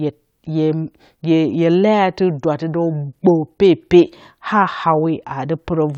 hye leya dwattɨdǝw gǝ pepe ha awe adɨ pɨrǝ